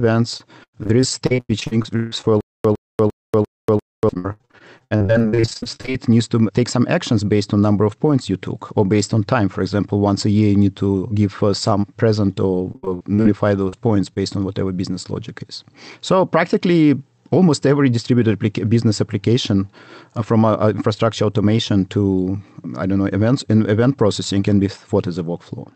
events. There is state which links, lives for a long customer and then this state needs to take some actions based on number of points you took or based on time for example once a year you need to give uh, some present or uh, nullify those points based on whatever business logic is so practically almost every distributed applica- business application uh, from uh, infrastructure automation to i don't know events in event processing can be thought as a workflow